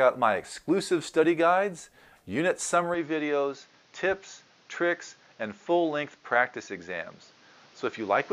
out my exclusive study guides, unit summary videos, tips, tricks, and full-length practice exams. So if you like